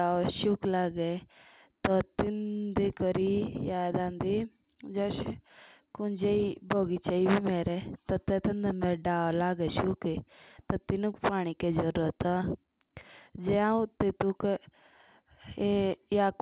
उम्र तो टेटुक धोनो पोडनो। टीबी कुकरोंदो सबसे उम्र तो तेल पोडनो गर्नो टेटके बुरा गिरा धनिया टमाटर पियाज। टेटके बैड चिकन पोडनो डाल्नो टीबी पानी पोडो गर्नो.टीबी टेटोक